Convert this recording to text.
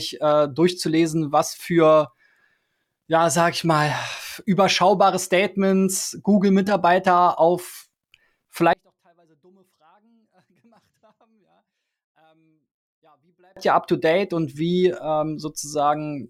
sich äh, durchzulesen, was für, ja, sag ich mal, überschaubare Statements Google-Mitarbeiter auf vielleicht auch teilweise dumme Fragen äh, gemacht haben, ja. Ähm, ja, wie bleibt ihr up to date und wie ähm, sozusagen